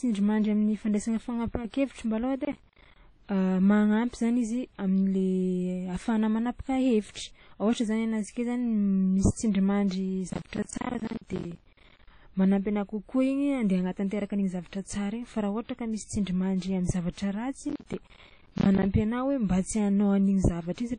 tsindrimandry amin'ny fandraisana fagnapahan-kevitra mbalôha edy ai magnampy zany izy am'le ahafahana manapaka hevitry ôhara zany anazy ake zany m- misy tsindrimandry zavatra tsara zany de manampy anahy kokoa igny andeha hagnatanteraka an'igny zavatra tsara igny fa raha ohatra ka misy tsindrimandry am'zavatra ratsy igny de manampy anahy hoe mba tsy hanao an'igny zavatra i